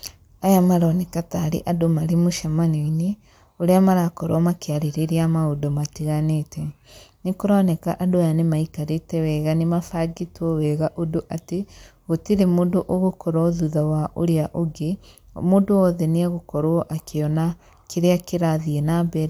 Aya maroneka tarĩ andũ marĩ mũcemanio-inĩ ũrĩa marakorwo makĩarĩrĩra maũndũ matiganĩte nĩ kũroneka andũ aya nĩ maikarĩte wega nĩ mabangĩtwo wega ũndũ atĩ gũtirĩ mũndũ ũgũkorwo thuta wa ũrĩa ũngĩ mũndũ wothe nĩ egũkorwo akĩona kĩrĩa kĩrathiĩ na mbere